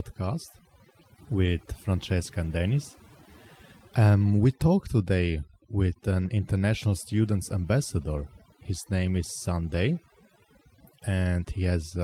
podcast with Francesca and Dennis. Um, we talk today with an international students ambassador. His name is Sunday, and he has